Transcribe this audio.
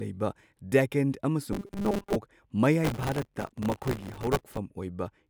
ꯂꯩꯕ ꯗꯦꯛꯀꯥꯟ ꯑꯃꯁꯨꯡ ꯅꯣꯡꯄꯣꯛ ꯃꯌꯥꯏ ꯚꯥꯔꯠꯇ ꯃꯈꯣꯏꯒꯤ ꯍꯧꯔꯛꯐꯝ ꯑꯣꯏꯕ